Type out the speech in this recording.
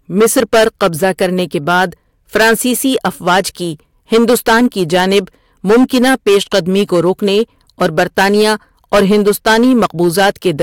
مصر پر قبضہ کرنے کے بعد فرانسیسی افواج کی ہندوستان کی جانب ممکنہ پیش قدمی کو روکنے اور برطانیہ اور ہندوستانی مقبوضات کے